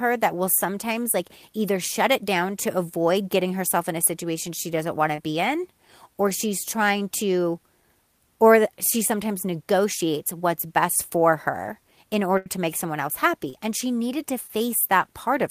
her that will sometimes, like, either shut it down to avoid getting herself in a situation she doesn't want to be in, or she's trying to, or she sometimes negotiates what's best for her in order to make someone else happy. And she needed to face that part of